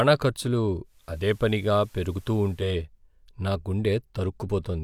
ఖర్చులు అదేపనిగా పెరుగుతూ ఉంటే నా గుండె తరుక్కుపోతోంది.